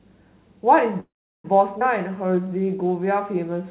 what is Bosnia and Herzegovina famous